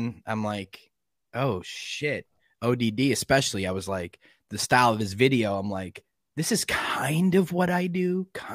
then I'm like, oh shit, ODD, especially. I was like, the style of his video, I'm like, this is kind of what I do,